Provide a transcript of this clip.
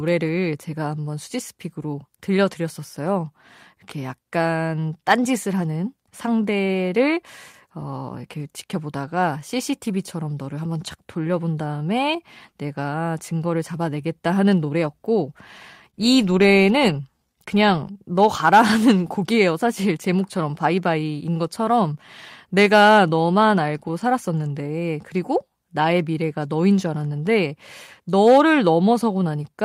노래를 제가 한번 수지스픽으로 들려드렸었어요. 이렇게 약간 딴짓을 하는 상대를 어, 이렇게 지켜보다가 CCTV처럼 너를 한번 착 돌려본 다음에 내가 증거를 잡아내겠다 하는 노래였고, 이 노래는 그냥 너 가라 하는 곡이에요. 사실 제목처럼 바이바이인 것처럼 내가 너만 알고 살았었는데, 그리고 나의 미래가 너인 줄 알았는데 너를 넘어서고 나니까